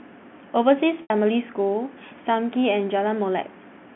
Overseas Family School SAM Kee and Jalan Molek